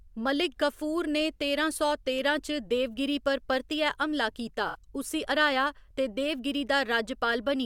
मलिक कफूर ने तेरां सौ तेरां च देवगिरी पर परतियै हमला कीता, उस्सी हराया ते देवगिरी दा राज्यपाल बनी